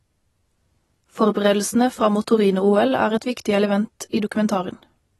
Forberedelsene fram mot Torino-OL er et viktig element i dokumentaren.